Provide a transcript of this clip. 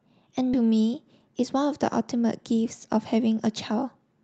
and me is one of the ultimate gifts of having a child